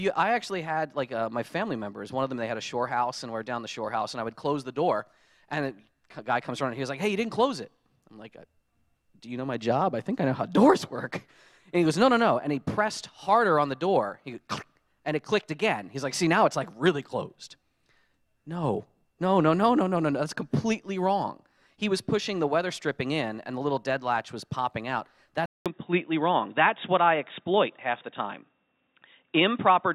you? I actually had like uh, my family members. One of them they had a shore house, and we are down the shore house, and I would close the door, and a guy comes around, and he was like, "Hey, you didn't close it." I'm like, uh, "Do you know my job? I think I know how doors work." And he goes, No, no, no. And he pressed harder on the door. He, and it clicked again. He's like, See, now it's like really closed. No, no, no, no, no, no, no, no. That's completely wrong. He was pushing the weather stripping in and the little dead latch was popping out. That's completely wrong. That's what I exploit half the time. Improper